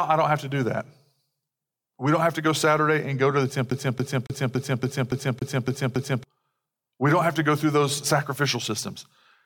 I don't have to do that. We don't have to go Saturday and go to the temple. We don't have to go through those sacrificial systems.